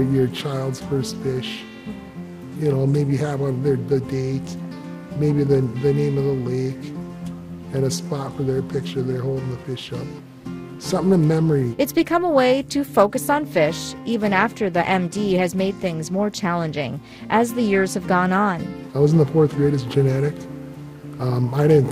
your child's first fish, you know, maybe have on their the date, maybe the, the name of the lake, and a spot for their picture. They're holding the fish up. Something in memory. It's become a way to focus on fish, even after the MD has made things more challenging as the years have gone on. I was in the fourth grade as a genetic. Um, I didn't